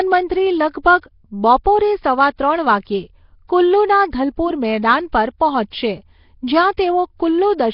પ્રધાનમંત્રી લગભગ બપોરે સવા ત્રણ વાગ્યે કુલ્લુના ધલપુર મેદાન પર પહોંચશે, જ્યાં તેઓ કુલ્લુ